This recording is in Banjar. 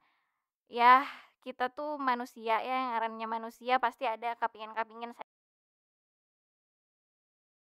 yah kita tu manusia ya. Yang ngarannya manusia pasti ada kapingin- kapingin